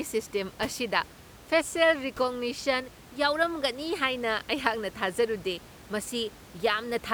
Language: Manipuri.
ꯁꯤꯁꯇꯦꯝ ꯑꯁꯤꯗ ꯐꯦꯁ꯭ꯌꯦꯜ ꯔꯤꯀꯣꯛꯅꯤꯁꯟ ꯌꯥꯎꯔꯝꯒꯅꯤ ꯍꯥꯏꯅ ꯑꯩꯍꯥꯛꯅ ꯊꯥꯖꯔꯨꯗꯦ ꯫ ꯃꯁꯤ ꯌꯥꯝꯅ